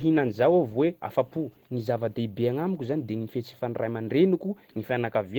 hihina an'zao aho vao hoe afa-po. Ny zava-dehibe agnamiko zany de gny fetsifan'ny ray aman-drenik, ny fianakaviako,